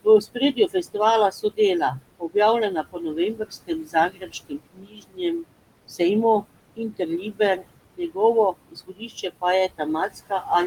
V ospredju festivala so dela, objavljena po novembrskem zagrebškem knjižnem sejmu Interliber, njegovo izhodišče pa je tematska ali